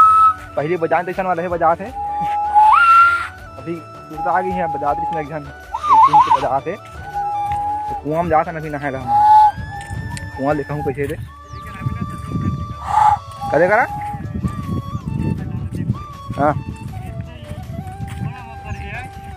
पहले बजान तैसन वाले है बजात है अभी तो है बजा तो कुआं में नहाएगा कुआं लिखा हूँ कैसे कदे करा हाँ।,